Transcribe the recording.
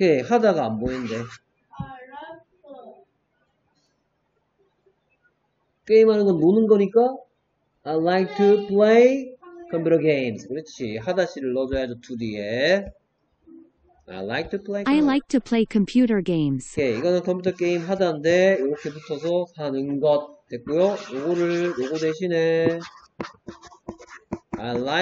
오케이. 하다가 안 보이는데. 게임하는 건 노는 거니까 I like to play computer games. 그렇지. 하다시를 넣어줘야죠. 2 d 에 I like to play. I like to play computer games. 오케이, 이거는 컴퓨터 게임 하단데 이렇게 붙어서 하는 것 됐고요. 요거를 요거 대신에 I like